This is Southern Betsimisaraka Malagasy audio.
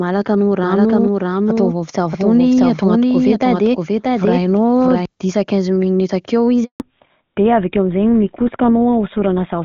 malaka anao rano, atao vovo-tsavony, atao anaty koveta, de vorahinao dix à quinze minute akeo izy an, de avekeo am'zegny mikosoka anao an hosorana